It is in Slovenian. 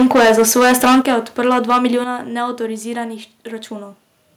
ko je za svoje stranke odprla dva milijona neavtoriziranih računov.